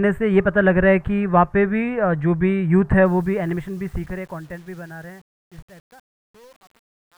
से ये पता लग रहा है कि वहाँ पे भी जो भी यूथ है वो भी एनिमेशन भी सीख रहे हैं कंटेंट भी बना रहे हैं इस टाइप का तो अभी